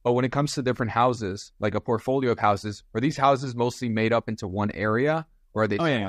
But when it comes to different houses, like a portfolio of houses, are these houses mostly made up into one area or are they? Oh, yeah.